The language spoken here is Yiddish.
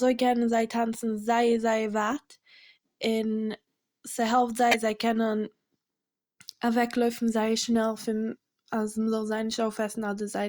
אזוי קענען זיי טאנצען זייער זייער ווייט, און.... ס'העלפט זיי צו קענען אוועקלויפן זייער שנעל פון... אז מ'זאל זיי נישט אויפעסן אדער זייערע